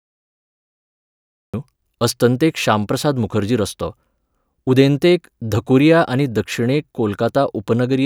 अस्तंतेक श्यामप्रसाद मुखर्जी रस्तो, उदेंतेक धकुरिया आनी दक्षिणेक कोलकाता उपनगरीय